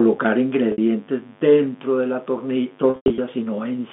colocar ingredientes dentro de la torni- tortilla, sino encima.